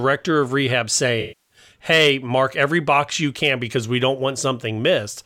director of rehab saying, "Hey, mark every box you can because we don't want something missed."